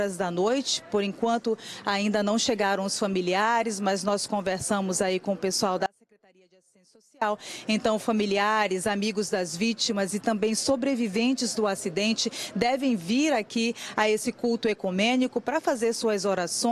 da noite. Por enquanto, ainda não chegaram os familiares, mas nós conversamos aí com o pessoal da Social. Então, familiares, amigos das vítimas e também sobreviventes do acidente devem vir vir aqui a esse culto ecumênico para fazer suas orações,